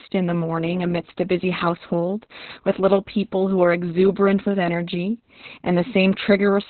in the morning amidst a busy household with little people who are exuberant with energy and the same trigger